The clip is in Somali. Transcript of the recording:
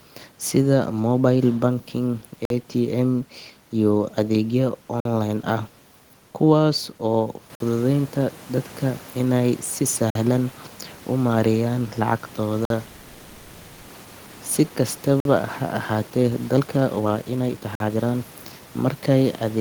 sida mobile banking, ATM, iyo adeegyo online ah kuwaas oo fududeynaya dadka inay si sahlan u maareeyaan lacagtooda. Si kastaba ha ahaatee, dadka waa inay taxaddaraan markay